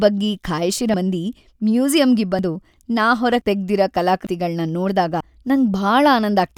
ಬಗ್ಗೆ ಖಾಯ್ಷ್‌ ಇರ ಮಂದಿ‌ ಮ್ಯೂಸಿಯಂಗಿ ಬಂದು ನಾ ಹೊರಗ್‌ ತೆಗದಿರ ಕಲಾಕೃತಿಗಳನ್ ನೋಡ್ದಾಗ ನಂಗ್ ಭಾಳ ಆನಂದ್ ಆಗ್ತದ.